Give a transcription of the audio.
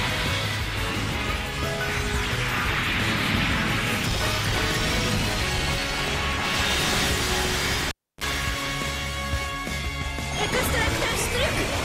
ン出力